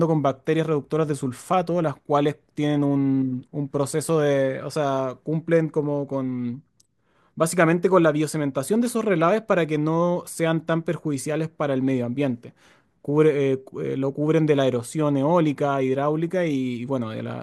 con bacterias reductoras de sulfato, las cuales tienen un, un proceso de, o sea, cumplen como con Básicamente con la biocementación de esos relaves para que no sean tan perjudiciales para el medio ambiente. Cubre- eh, cu- eh, lo cubren de la erosión eólica, hidráulica y, bueno, de la-